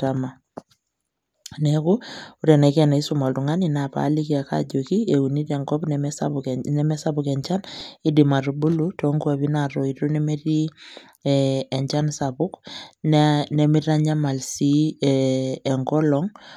Neeku ore enaiko enaisum oltung'ani na paliki ake ajoki euni tenkop nemesapuk enchan, idim atubulu tonkwapi natoito nemetii enchan sapuk, nimitanyamal si enkolong